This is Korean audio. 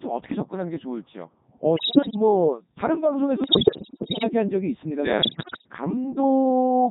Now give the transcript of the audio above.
또 어떻게 접근하는 게 좋을지요? 어 저는 뭐 다른 방송에서도 이건 이야기한 적이 있습니다만 네. 감독을